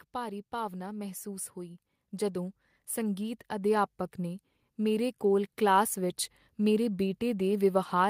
ਭਾਰੀ ਭਾਵਨਾ ਮਹਿਸੂਸ ਹੋਈ ਜਦੋਂ ਸੰਗੀਤ ਅਧਿਆਪਕ ਨੇ ਮੇਰੇ ਕੋਲ ਕਲਾਸ ਵਿੱਚ ਮੇਰੇ ਬੇਟੇ ਦੇ ਵਿਵਹਾਰ